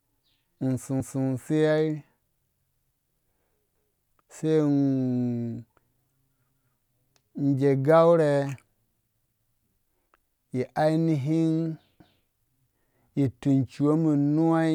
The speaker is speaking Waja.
in sin sei in jegaure yi ainihin yir twi in chuamin nuwai